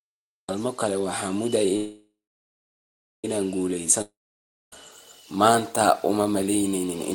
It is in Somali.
Maalin kale waxaan moodayay inaan guulaysan maanta uma malaynayn